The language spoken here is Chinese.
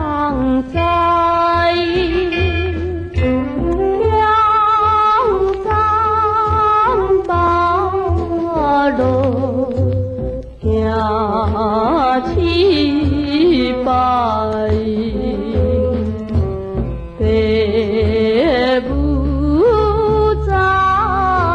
计